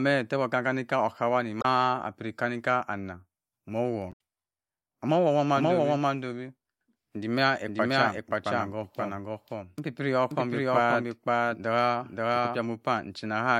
wamme otobok apiri kanikah anah muh owungha omo wowo mah ndo bhe etimeh ekpa cham mkpanem okum mkipiri koh ohom kpat ntagha apiaku pam nchina